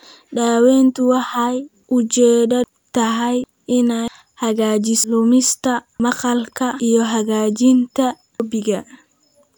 Daaweyntu waxay ujeedadeedu tahay inay hagaajiso lumista maqalka iyo hagaajinta myopiga.